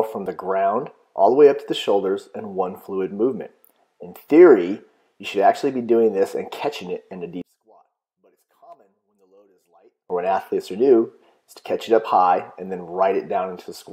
from the ground all the way up to the shoulders in one fluid movement. In theory, you should actually be doing this and catching it in a deep squat, but it's common when the load is light or when athletes are new is to catch it up high and then ride it down into the squat